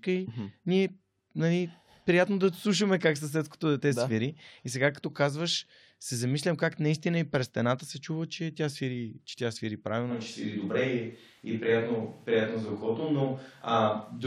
и mm-hmm. ние, нали, приятно да слушаме как съседското дете да. свири. И сега като казваш, се замислям как наистина и през стената се чува, че тя свири, че тя свири правилно, че свири добре и, е, и е приятно, приятно за ухото, но а, друг,